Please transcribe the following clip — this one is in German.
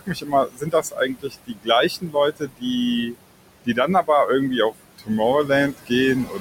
mich immer, sind das eigentlich die gleichen Leute, die, die dann aber irgendwie auf Tomorrowland gehen